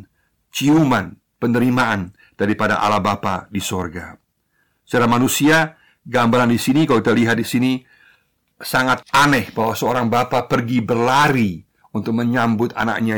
ciuman, penerimaan Daripada Allah Bapa di sorga Secara manusia, gambaran di sini kalau kita lihat di sini sangat aneh bahwa seorang bapak pergi berlari untuk menyambut anaknya